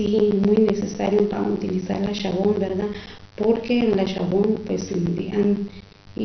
muy necesario nqa'an utilizar la xab'oon verda porke la xab'oon nri'an